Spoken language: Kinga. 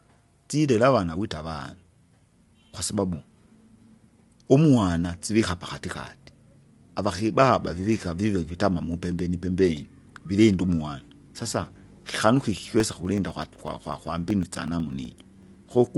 silela avana wita avana, kwasababu, umwana sivika pakatikati, avakibaba vivika vive vitama mupembeni pembeni, vilinde umwana, sasa, kikanuki kiwesa kulinda kwatu kwa- kwa- kwambinu isyanamuna ijo,